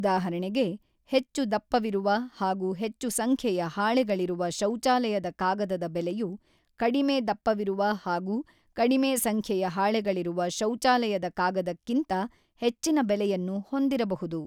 ಉದಾಹರಣೆಗೆ, ಹೆಚ್ಚು ದಪ್ಪವಿರುವ ಹಾಗೂ ಹೆಚ್ಚು ಸಂಖ್ಯೆಯ ಹಾಳೆಗಳಿರುವ ಶೌಚಾಲಯದ ಕಾಗದದ ಬೆಲೆಯು ಕಡಿಮೆ ದಪ್ಪವಿರುವ ಹಾಗೂ ಕಡಿಮೆ ಸಂಖ್ಯೆಯ ಹಾಳೆಗಳಿರುವ ಶೌಚಾಲಯದ ಕಾಗದಕ್ಕಿಂತ ಹೆಚ್ಚಿನ ಬೆಲೆಯನ್ನು ಹೊಂದಿರಬಹುದು.